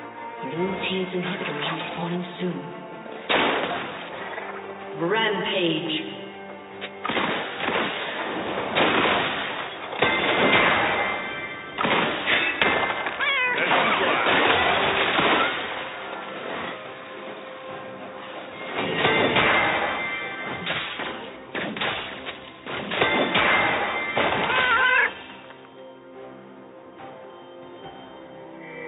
soon. Rampage.